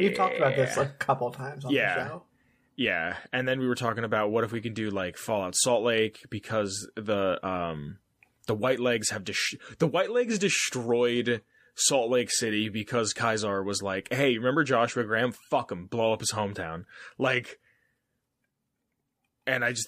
We've talked about this a couple times on yeah. the show. Yeah, and then we were talking about what if we could do like Fallout Salt Lake because the um the White Legs have the White Legs destroyed Salt Lake City because Caesar was like, "Hey, remember Joshua Graham? Fuck him, blow up his hometown." Like, and I just